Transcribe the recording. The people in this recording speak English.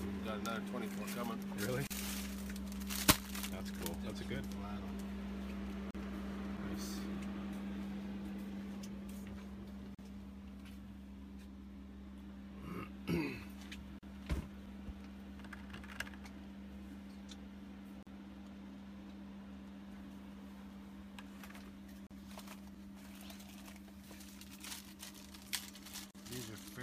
We've got another 24 coming. Really? That's cool. That's a good.